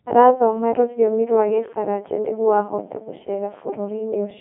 Arathoma rũthiomi rwa Kĩbaranja nĩguo ahote gũceera bũrũri-inĩ ũcio.